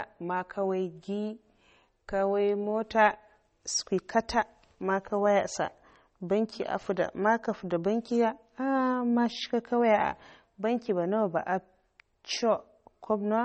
man nka waiy giu, man nka nwaiya mota skwi kata nka nwiya sa bankiya nfuda man ka nfwuda banki ah man shke nka nwaiya banki ba ehn nawa ba n'chow kwoba na